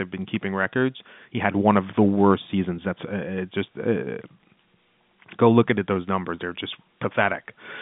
they've been keeping records he had one of the worst seasons that's uh, uh just uh, go look at it, those numbers they're just pathetic